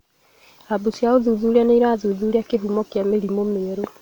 Rambu cia ũthuthuria nĩirathuthuria kĩhumo kĩa mĩrimũ mĩeru